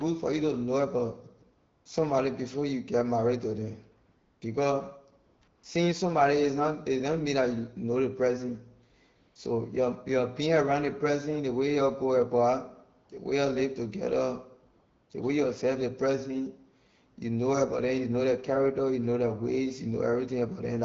good to know about somebody before you get marry to them because seeing somebody is na is na mean la you know ley person so your your being around ley person ley way your go about ley way your live together ley way you observe ley person you know about them you know la character you know la ways you know everything about them